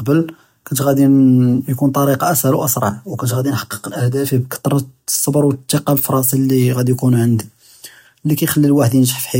קבל כנת ראדי תכון טאריקה אסהַל ואסרע, וכנת ראדי נחקּק אדהאפי בכּתְרת אלצבר ואלתיקה פראסי לי ע׳איוכּונו ענדִי, לי כאיְח׳לי אלואחד ינג׳ח